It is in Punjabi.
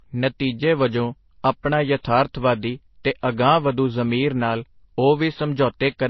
ਨਤੀਜੇ ਵਜੋਂ ਆਪਣਾ ਯਥਾਰਥਵਾਦੀ ਤੇ ਅਗਾਂਹ-ਵਧੂ ਜ਼ਮੀਰ ਨਾਲ ਉਹ ਵੀ ਸਮਝੌਤੇ